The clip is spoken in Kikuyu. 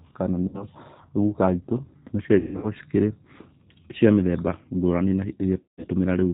kana guka aitũ, nĩ ciagĩkoragwo cikĩrĩ cia mũthemba ngũrani na irĩa tũragĩtũmĩra rĩu